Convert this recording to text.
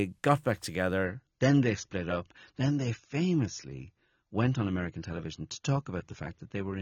they got back together, then they split up, then they famously went on American television to talk about the fact that they were